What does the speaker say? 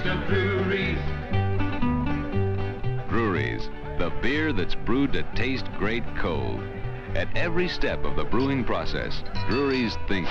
of Drewrys. Drewrys, the beer that's brewed to taste great cold. At every step of the brewing process, Drewrys think